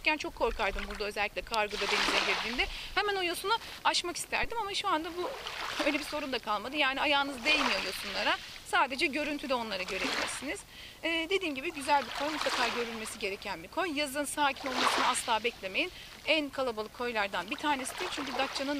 çok korkardım burada özellikle kargoda denize girdiğinde Hemen o yosunu aşmak isterdim ama şu anda bu öyle bir sorun da kalmadı. Yani ayağınız değmiyor yosunlara. Sadece görüntüde onları görebilirsiniz. Ee, dediğim gibi güzel bir koy. Mutlaka görülmesi gereken bir koy. Yazın sakin olmasını asla beklemeyin. En kalabalık koylardan bir tanesidir. Çünkü Datça'nın